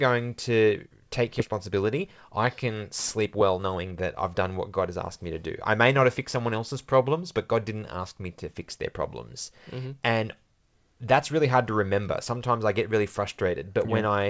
going to take care responsibility, I can sleep well knowing that I've done what God has asked me to do. I may not have fixed someone else's problems, but God didn't ask me to fix their problems. Mm-hmm. And that's really hard to remember. Sometimes I get really frustrated, but yeah. when I